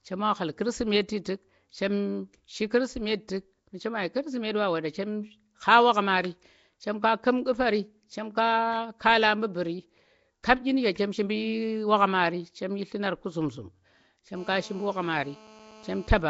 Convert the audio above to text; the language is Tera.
chema ghu̱l kirsimeti tu̱k chem shi kirsimt tu̱k, mu chema yi kirsimeti wa waanɗa khar wakhmaari, chem ka kum Qu̱fari, chem ka kaala mɓu̱ mɓuuri, kap ɗyi nu̱m shiiki mɓu̱ wakhmaari chem shi nlu̱nar ku zoom zuum, chem ka shi mɓu̱ wakhmaari chem taba